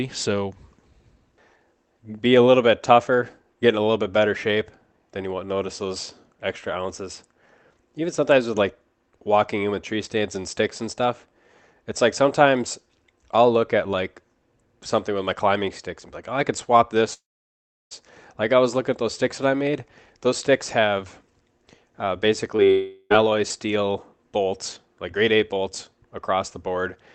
So be a little bit tougher, get in a little bit better shape, then you won't notice those extra ounces. Even sometimes with like walking in with tree stands and sticks and stuff, it's like sometimes I'll look at like something with my climbing sticks and be like, oh, I could swap this Like I was looking at those sticks that I made. Those sticks have uh, basically alloy steel bolts, like grade eight bolts across the board,